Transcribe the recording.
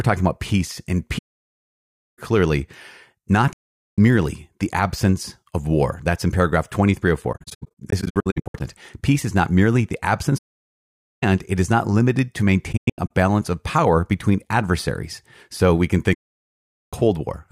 talking about peace, and clearly not merely the absence of war. That's in paragraph 2304. So this is really important. Peace is not merely the absence and it is not limited to maintaining a balance of power between adversaries. So we can think Cold War,